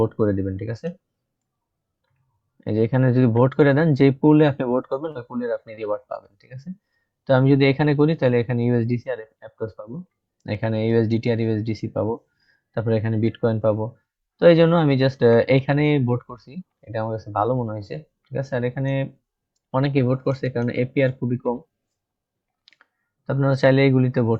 vote করে দিবেন ঠিক আছে এই যে এখানে যদি ভোট করে দেন যে পুলে আপনি ভোট করবেন ওই পুলের আপনি রিওয়ার্ড পাবেন ঠিক আছে তো আমি যদি এখানে করি তাহলে এখানে ইউএসডিসি আর অ্যাপটস পাবো এখানে ইউএসডিটি আর ইউএসডিসি পাবো তারপরে এখানে বিটকয়েন পাবো তো এই জন্য আমি জাস্ট এইখানে ভোট করছি এটা আমার কাছে ভালো মনে হয়েছে ঠিক আছে আর এখানে অনেকে ভোট করছে কারণ এপিআর খুবই কম আপনারা চাইলে এইগুলিতে ভোট